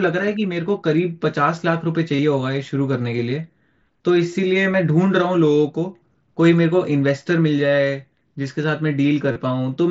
लग रहा है कि मेरे को करीब पचास लाख रुपए चाहिए होगा ये शुरू करने के लिए तो इसीलिए मैं ढूंढ रहा हूँ लोगों को कोई मेरे को इन्वेस्टर मिल जाए जिसके साथ मैं डील कर पाऊँ तो